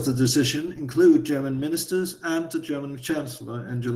the decision include German Ministers and the German Chancellor Angela